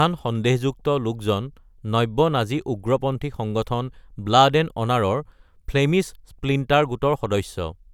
সন্দেহযুক্ত লোকজন নব্য নাজী উগ্ৰপন্থী সংগঠন ব্লাড এণ্ড অনাৰৰ ফ্লেমিছ স্প্লিণ্টাৰ গোটৰ সদস্য।